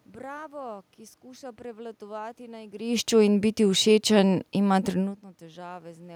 Bravo, ki skuša prevladovati na igrišču in biti všečen, ima trenutno težave z